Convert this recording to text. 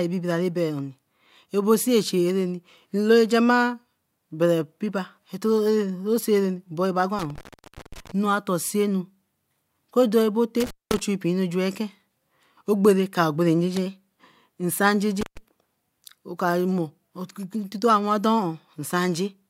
bibira ebeh oni oo. Abo si echi areni. nloo ra jamah bere pipa toro ereni oboyo ba gwanru. Enu atah sianu, ko doribotay chuey apinu juenken. Ogbore ka ogbore njeje, nsan njeje okai mo ntito a wan daon nsan je